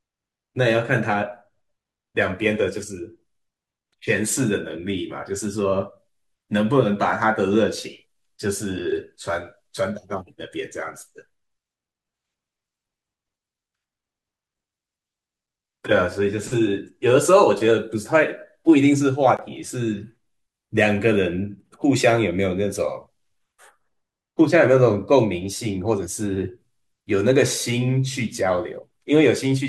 那也要看他两边的就是诠释的能力嘛，就是说能不能把他的热情就是传传达到你那边这样子的。对啊，所以就是有的时候我觉得不太不一定是话题，是两个人互相有没有那种。互相有那种共鸣性，或者是有那个心去交流。因为有心去